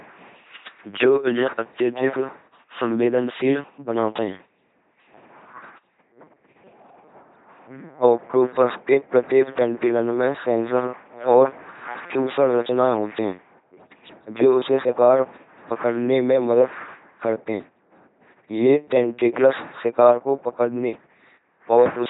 Jo inhen atyaadhik sanvedanaasheel banate hain. Octopus ke pratyaksh tantaclus mein sensar aur chusar rachanaen hotee hain. Jo usee shikaar pakadane mein madad karate hain. Yah tantaclus shikaar ko pakadane aur